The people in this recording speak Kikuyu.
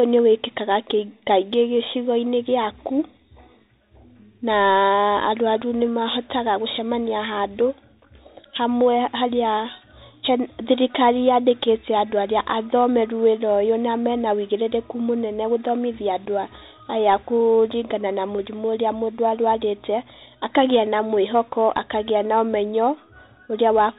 nĩ wĩkĩkaga ka kaingĩ gĩcigo-inĩ gĩaku, na arũarũ nĩ mahotaga gũcemania handũ, hamwe harĩa he thirikari yandĩkĩte andũ arĩa athomweru wĩra ũyũ na mena wĩigirĩrĩku mũnene gũthomithia andũ aya kũrigana na mũrimũ ũrĩa mũndũ arũarĩte. Akagĩa na mwĩhoko, akagĩa na ũmenyo ũrĩa wa